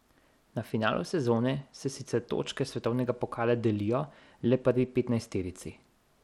Na finalu sezone se sicer točke svetovnega pokala delijo le prvi petnajsterici.